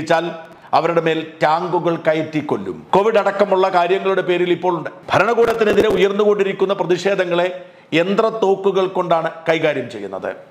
അവരുടെ മേൽ ടാങ്കുകൾ കയറ്റി കൊല്ലും കോവിഡ് അടക്കമുള്ള കാര്യങ്ങളുടെ പേരിൽ ഇപ്പോൾ ഉണ്ട് ഭരണകൂടത്തിനെതിരെ ഉയർന്നുകൊണ്ടിരിക്കുന്ന പ്രതിഷേധങ്ങളെ യന്ത്രത്തോക്കുകൾ കൊണ്ടാണ് കൈകാര്യം ചെയ്യുന്നത്